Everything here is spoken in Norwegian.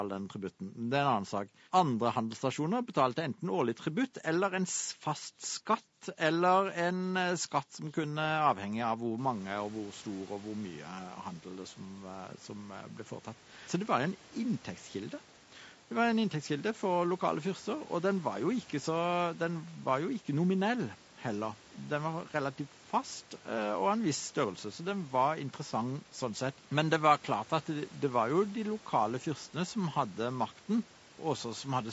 den tributten. Det er en annen sak. Andre handelsstasjoner betalte enten årlig tributt eller en fast skatt, eller en eh, skatt som kunne avhenge av hvor mange og hvor stor og hvor mye handel som, eh, som ble foretatt. Så det var en inntektskilde. Det var en inntektskilde for lokale fyrster, og den var jo ikke, så, var jo ikke nominell heller. Den var relativt fast eh, og av en viss størrelse, så den var interessant sånn sett. Men det var klart at det, det var jo de lokale fyrstene som hadde makten også som hadde